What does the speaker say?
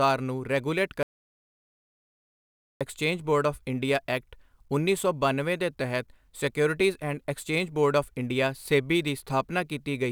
ਨੂੰ ਰੈਗੂਲੇਟ ਕਰਨ exchange board of India act, ਉੱਨੀ ਸੌ ਬਨਵੇਂ ਦੇ ਤਹਿਤ securities and exchange board of India SEBI ਦੀ ਸਥਾਪਨਾ ਕੀਤੀ ਗਈ